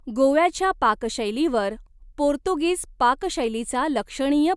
गोव्याच्या पाकशैलीवर पोर्तुगीज पाकशैलीचा लक्षणीय